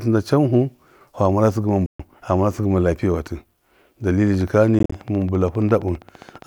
na canfu famara tsɨgɨ ma mbam ha mɔratsɨgɨ ma lapiye watɨ, dɔlili jika nimɨn bilafu ndibɨ